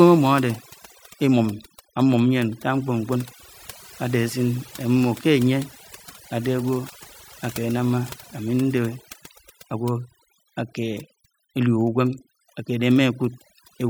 ámi áde imom ámom mién átá nkpọnkpon ade asín nmo ke ánye áde agwo akénamá ámi nde ágwo áke ilu ugwem akedehe ema ekud